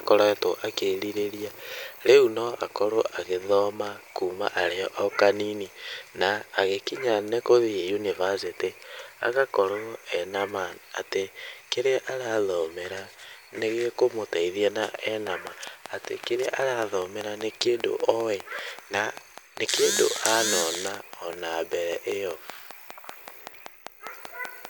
akoretwo akĩrirĩria , rĩu no akorwo agĩthoma kuma arĩ o kanini , na agĩkinya nĩ gũthiĩ yunibacĩtĩ agakorwo e nama atĩ kĩrĩa arathomera nĩgĩkũmũteithia, na ena ma atĩ kĩrĩa arathomera nĩ kĩndũ owĩ na nĩ kĩndũ anona ona mbere ĩyo.